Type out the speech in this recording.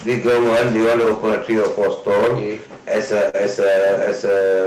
this government they want to open three or four stall as a as a as a